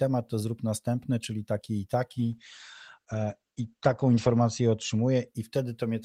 temat, to zrób następny, czyli taki i taki. E, I taką informację otrzymuję i wtedy to mnie